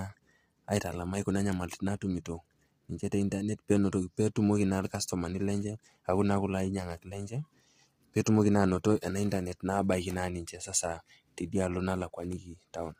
aitalamai kuna nyamalitin naatumito ninche te intanet peenotoki, peetumoki naa ilkastomani lenche aaku naa kulo ainyang'ak lenche pee etumoki naa ainoto ena intanet abaiki naa ninche sasa tedialo nalakwaniki town.